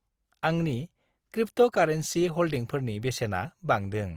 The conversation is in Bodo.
आंनि क्रिप्ट'कारेन्सि हल्डिंफोरनि बेसेना बांदों।